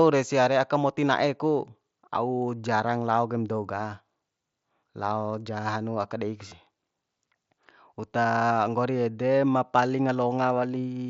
dou re sia re aka moti na'e ku au jarang lao kaim dou ka lao ja hanu aka deik sih uta nggori ede ma palinga longa wali